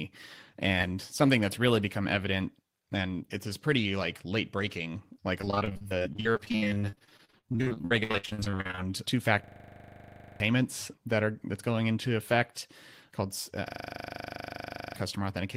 And something that's really become evident and it's is pretty like late breaking. Like a lot of the European new regulations around two-factor payments that are that's going into effect called uh, I customer authentication.